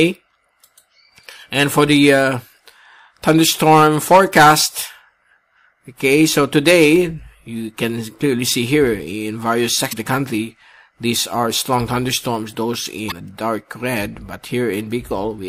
And for the uh, thunderstorm forecast, okay, so today, you can clearly see here in various sections of the country, these are strong thunderstorms, those in dark red, but here in Bicol, we